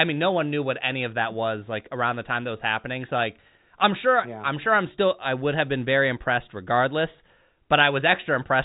mean, no one knew what any of that was like around the time that was happening. So like, I'm sure, yeah. I'm sure I'm still, I would have been very impressed regardless, but I was extra impressed